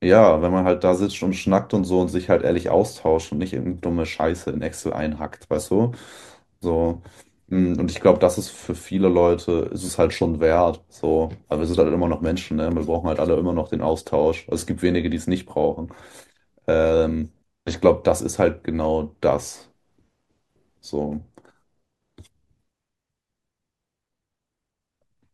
ja, wenn man halt da sitzt und schnackt und so und sich halt ehrlich austauscht und nicht irgendeine dumme Scheiße in Excel einhackt, weißt du? So. mm, Und ich glaube, das ist für viele Leute, ist es halt schon wert. So. Aber wir sind halt immer noch Menschen, ne? Wir brauchen halt alle immer noch den Austausch. Also es gibt wenige, die es nicht brauchen. Ähm, ich glaube, das ist halt genau das. So.